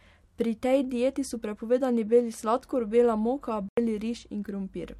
Pri tej dieti so prepovedani beli sladkor, bela moka, beli riž in krompir.